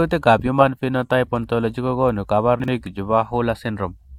Sirutikab Human Phenotype Ontology kokonu koborunoikchu chebo Hurler syndrome.